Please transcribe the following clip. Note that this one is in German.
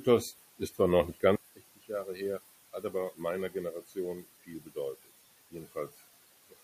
Mythos ist zwar noch nicht ganz 60 Jahre her, hat aber meiner Generation viel bedeutet. Jedenfalls